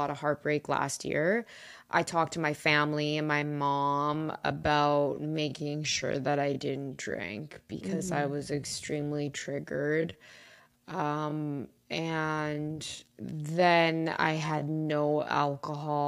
of heartbreak last year, I talked to my family and my mom about making sure that I didn't drink because mm I mm-hmm. was extremely triggered. Um, and then I had no alcohol